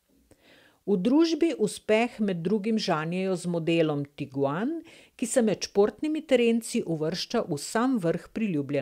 V družbi uspeh med drugim žanjejo z modelom tiguan, ki se med športnimi terenci uvršča v sam vrh